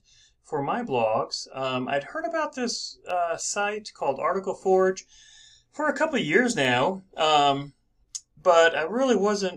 for my blogs. Um, I'd heard about this uh, site called Article Forge for a couple of years now, um, but I really wasn't,